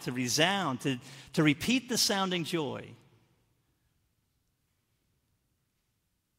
to resound, to, to repeat the sounding joy.